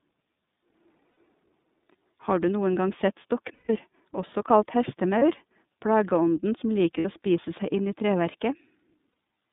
Har du noen gang sett stokkmaur, også kalt hestemaur, plageånden som liker å spise seg inn i treverket?